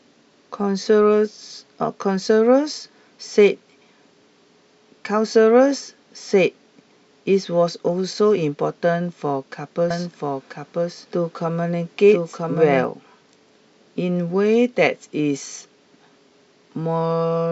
counselors counselors said counselors said it's was also important for couples to communicates well in way that is